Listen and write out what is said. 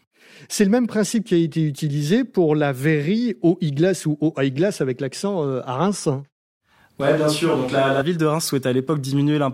C'est le même principe qui a été utilisé pour la verrie au glace ou au Glass avec l'accent euh, à Reims. Ouais, bien sûr. Donc la, ville de Reims souhaitait à l'époque diminuer